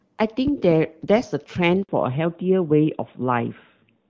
I think there there's a trend for a healthier way of life